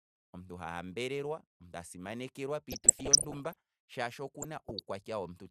omuntu ha hambelelwa, omuntu asimanekelwa piituthi yontumba shaashi okuna uutya womuntu